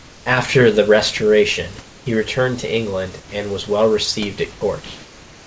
After the Restoration he returned to England, and was well received at court.